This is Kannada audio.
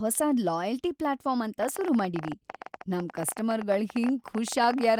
ಹೊಸಾದ್‌ ಲಾಯಲ್ಟಿ ಪ್ಲಾಟ್ಫಾರ್ಮ್‌ ಅಂತ ಸುರು ಮಾಡೀವಿ, ನಮ್‌ ಕಸ್ಟಮರ್ಗಳ್‌ ಹಿಂಗ್‌ ಖುಷ್‌ ಆಗ್ಯಾರಂದ್ರ